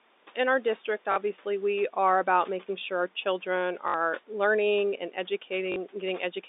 in our district, obviously, we are about making sure our children are learning and educating, getting